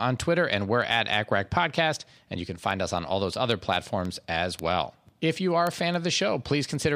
on Twitter, and we're at ACCRAC Podcast, and you can find us on all those other platforms as well. If you are a fan of the show, please consider